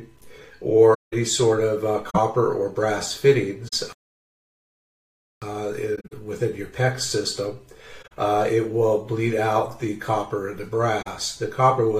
or any sort of uh, copper or brass fittings uh, in, within your PEX system, uh, it will bleed out the copper and the brass. The copper will